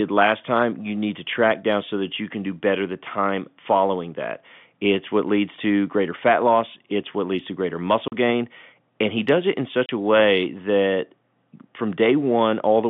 did last time, you need to track down so that you can do better the time following that. It's what leads to greater fat loss, it's what leads to greater muscle gain. And he does it in such a way that from day one all the